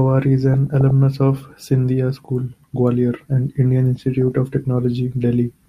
Pawar is an alumnus of Scindia School, Gwalior and Indian Institute of Technology, Delhi.